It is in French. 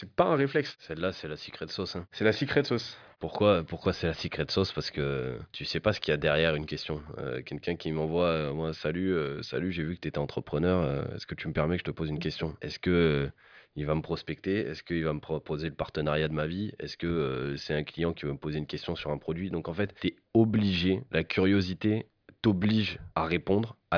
pas un réflexe. Celle-là, c'est la secret sauce. Hein. C'est la secret sauce. Pourquoi, pourquoi c'est la secret sauce Parce que tu sais pas ce qu'il y a derrière une question. Quelqu'un qui m'envoie, moi, salut, salut, j'ai vu que tu étais entrepreneur, est-ce que tu me permets que je te pose une question Est-ce que il va me prospecter, est-ce qu'il va me proposer le partenariat de ma vie, est-ce que euh, c'est un client qui va me poser une question sur un produit. Donc en fait, tu es obligé, la curiosité t'oblige à répondre à